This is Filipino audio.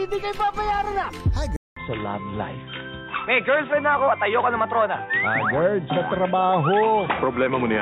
hindi kayo babayaran na. Haggard sa love life. May girlfriend na ako at ayoko ng matrona. Haggard sa trabaho. Problema mo niyan.